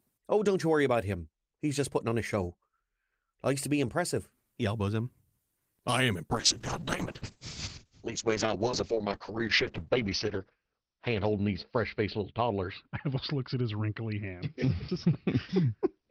oh, don't you worry about him. He's just putting on a show. Likes to be impressive. He elbows him. I am impressive, God damn it. Leastways I was afore my career shift to babysitter, hand holding these fresh faced little toddlers. Ivels looks at his wrinkly hands.